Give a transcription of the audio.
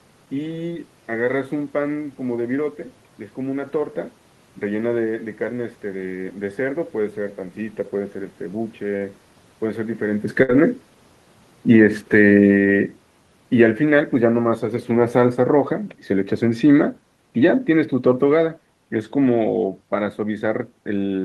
Y agarras un pan como de virote, es como una torta rellena de, de carne este, de, de cerdo, puede ser pancita, puede ser este buche, pueden ser diferentes carnes. Y este, y al final, pues ya nomás haces una salsa roja y se lo echas encima y ya tienes tu torta ahogada. Es como para suavizar el,